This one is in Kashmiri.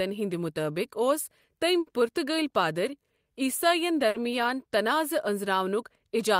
ہندِ مُطٲبِق اوس تٔمۍ پرٗتگٲلۍ پادٕر عیسٲئین درمیان تناعضہٕ انزراونٗك